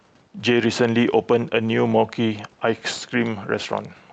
Jay recently opened a new Mochi Ice Cream restaurant